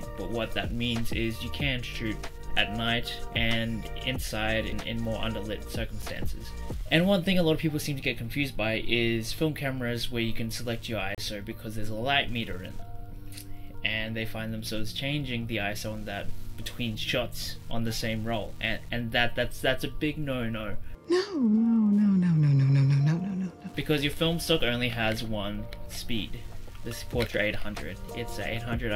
But what that means is you can shoot at night and inside in, in more underlit circumstances. And one thing a lot of people seem to get confused by is film cameras where you can select your ISO because there's a light meter in it. And they find themselves changing the ISO on that between shots on the same roll. And and that that's that's a big no no. No, no, no, no, no, no, no, no, no, no, no. Because your film stock only has one speed this Portra 800. It's an 800